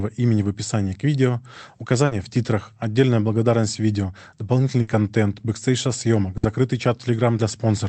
имени в описании к видео, указание в титрах, отдельная благодарность видео, дополнительный контент, бэкстейдж со съемок, закрытый чат Telegram для спонсоров,